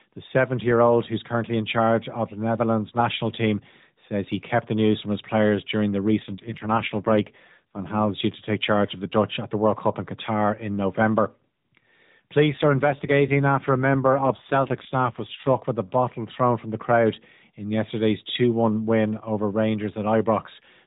The 70 year old, who's currently in charge of the Netherlands national team, says he kept the news from his players during the recent international break. Van Gaal is due to take charge of the Dutch at the World Cup in Qatar in November. Police are investigating after a member of Celtic staff was struck with a bottle thrown from the crowd in yesterday's 2 1 win over Rangers at Ibrox.